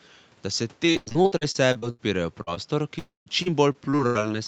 da se te znotraj sebe odpirajo v prostor, čim bolj pluralne